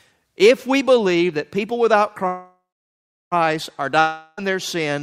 if we believe that people without Christ are dying in their sin